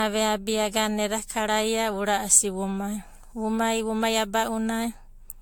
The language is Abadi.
veabia eda karaia inoku vumai. Vumai aba'unai